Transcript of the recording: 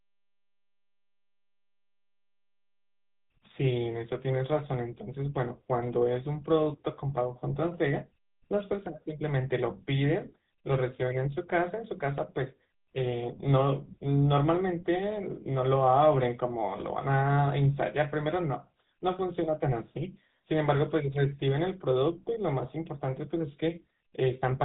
Sí, en eso tienes razón. Entonces, bueno, cuando es un producto con pago contra entrega, las personas simplemente lo piden, lo reciben en su casa. En su casa, pues, eh, no, normalmente no lo abren como lo van a ensayar. Primero, no, no funciona tan así. Sin embargo, pues reciben el producto y lo más importante, pues, es que eh, están